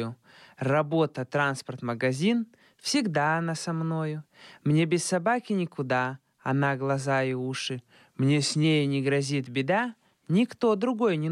Работа, транспорт, магазин — всегда она со мною. Мне без собаки никуда, она глаза и уши. Мне с нею не грозит беда, Никто другой не